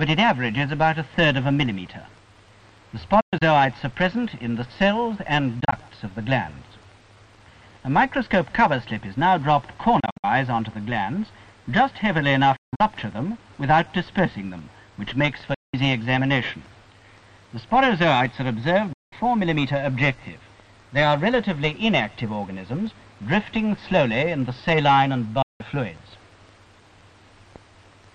but it averages about a third of a millimeter. The sporozoites are present in the cells and ducts of the glands. A microscope cover slip is now dropped cornerwise onto the glands, just heavily enough to rupture them without dispersing them, which makes for easy examination. The sporozoites are observed 4 millimeter objective. They are relatively inactive organisms, drifting slowly in the saline and body fluids.